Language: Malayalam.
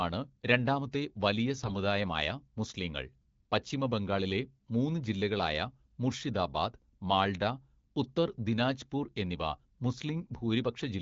രണ്ടാമത്തെ വലിയ സമുദായമായ മുസ്ലീങ്ങൾ, പശ്ചിമ ബംഗാളിലെ മൂന്ന് ജില്ലകളായ മുർഷിദാബാദ്, മാൾഡ, ഉത്തർ ദിനാജ്പൂർ എന്നിവ മുസ്ലീം ഭൂരിപക്ഷ